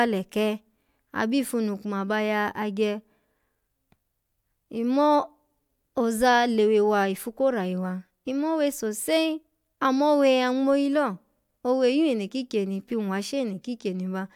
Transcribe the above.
leke abifu nu kuma ba ya, agye nmo oza lewewa ifu ko rayuwa, nmowe sosai amma owe ya ngmoyi lo owe yim eno kikyeni pin washe eno kikyeni ma